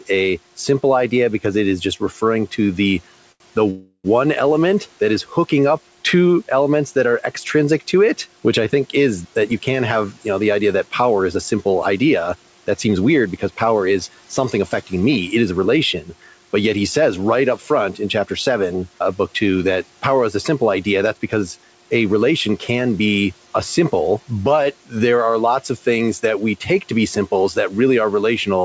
a simple idea because it is just referring to the the one element that is hooking up two elements that are extrinsic to it, which I think is that you can have, you know, the idea that power is a simple idea. That seems weird because power is something affecting me. It is a relation. But yet he says right up front in chapter seven of book two that power is a simple idea. That's because a relation can be a simple, but there are lots of things that we take to be simples that really are relational